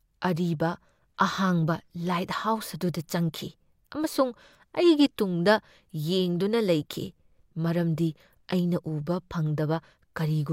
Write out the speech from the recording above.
ꯑꯔꯤꯕ ꯑꯍꯥꯡꯕ ꯂꯥꯏꯠꯍꯥꯎꯁ ꯑꯗꯨꯗ ꯆꯪꯈꯤ, ꯑꯃꯁꯨꯡ ꯑꯩꯒꯤ ꯇꯨꯡꯗ ꯌꯦꯡꯗꯨꯅ ꯂꯩꯈꯤ ꯃꯔꯝꯗꯤ ꯑꯩꯅ ꯎꯕ ꯐꯪꯗꯕ ꯀꯔꯤꯒꯨꯝꯕ